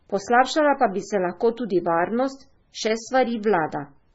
Poslabšala pa bi se lahko tudi varnost, še svari vlada.